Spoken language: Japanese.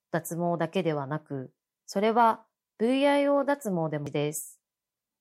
脱毛だけではなく、それは VIO 脱毛でもじです。